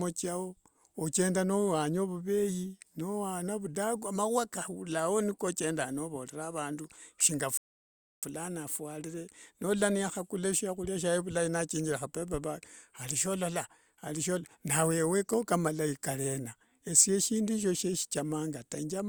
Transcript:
chiao ichenda niwanya vuvei nowana vhudaku amakhua koulireo nikochendanga novorera vandu kafulani afwalire nolola niyakhakula eshiakhulia shia vulai nachenda nakingire khapepa bag ali sholola alisholola naweko malai kalena. Esie shindu sho sesichamanga taa. Njamga